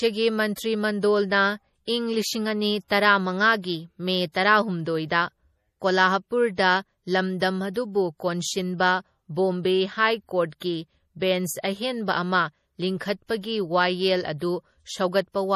ꯃꯟꯇ꯭ꯔꯤ ꯃꯟꯗꯣꯜꯅ ꯢꯪ ꯂꯤꯁꯤꯡ ꯑꯅꯤ ꯇꯔꯥꯃꯉꯥꯒꯤ ꯃꯦ ꯇꯔꯥꯍꯨꯝꯗꯣꯢꯗ ꯀꯣꯂꯍꯥꯄꯨꯔꯗ ꯂꯝꯗꯝ ꯑꯗꯨꯕꯨ ꯀꯣꯟꯁꯤꯟꯕ ꯕꯣꯝꯕꯦ ꯍꯥꯏ ꯀꯣꯔꯠꯀꯤ ꯕꯦꯟꯆ ꯑꯍꯦꯟꯕ ꯑꯃ ꯂꯤꯡꯈꯠꯄꯒꯤ ꯋꯥꯌꯦꯜ ꯑꯗꯨ ꯁꯧꯒꯠꯄ